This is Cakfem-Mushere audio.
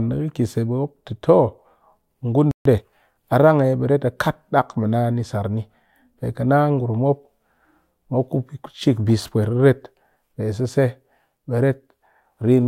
di ki se be mop ti to ngu nde a ran aa be ret a kat dak mɨ naan ni sar ni pe ki naa ngurum mop ku shikbis pwet reret pe sese ret rin